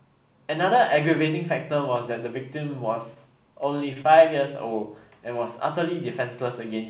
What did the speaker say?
another aggravating factor was that the victim was only five years old and was utterly defenceless against